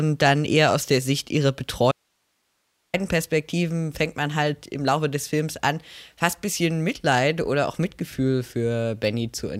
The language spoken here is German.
dann eher aus der Sicht ihrer Betreuer. beiden Perspektiven fängt man halt im Laufe des Films an, fast ein bisschen Mitleid oder auch Mitgefühl für Benny zu